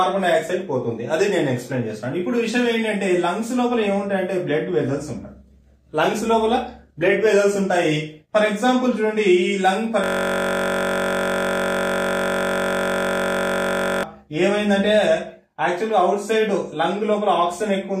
carbon dioxide పోతుంది అది నేను ఎక్స్ప్లెయిన్ చేస్తాను ఇప్పుడు విషయం ఏంటంటే లంగ్స్ లోపల ఏముంటాయంటే బ్లడ్ వెజల్స్ ఉంటాయి లంగ్స్ లోపల బ్లడ్ వెజల్స్ ఉంటాయి ఫర్ ఎగ్జాంపుల్ చూడండి ఈ లంగ్ ఫర్ ఏమైందంటే యాక్చువల్గా అవుట్ సైడ్ లంగ్ లోపల ఆక్సిజన్ ఎక్కువ